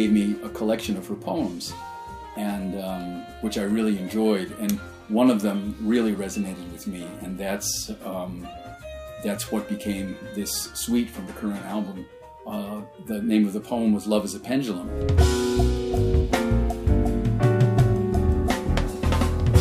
gave me a collection of her poems, and um, which I really enjoyed. And one of them really resonated with me, and that's um, that's what became this suite from the current album. Uh, the name of the poem was Love is a Pendulum.